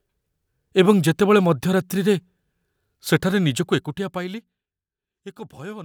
ଏବଂ ଯେତେବେଳେ ମଧ୍ୟରାତ୍ରିରେ ସେଠାରେ ନିଜକୁ ଏକୁଟିଆ ପାଇଲି, ଏକ ଭୟ